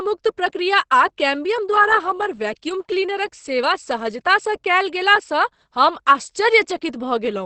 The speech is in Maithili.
मुक्त प्रक्रिया आ कैम्बियम द्वारा हमर वैक्यूम क्लीनरक सेवा सहजतासँ कयल गेलासँ हम आश्चर्यचकित भऽ गेलहुँ।